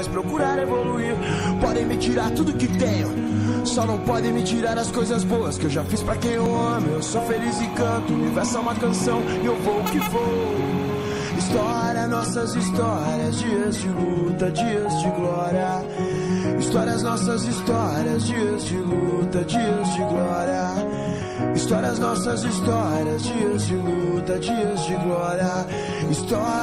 procurar evoluir. Podem me tirar tudo que tenho, só não podem me tirar as coisas boas que eu já fiz para quem eu amo. Eu sou feliz e canto, o universo é uma canção e eu vou que vou. História, nossas histórias, dias de luta, dias de glória. Histórias, nossas histórias, dias de luta, dias de glória. Histórias, nossas histórias, dias de luta, dias de glória. História,